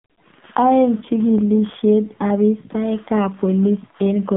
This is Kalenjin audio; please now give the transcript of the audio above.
Ae chikilisyet abisaiyek ab bolis eng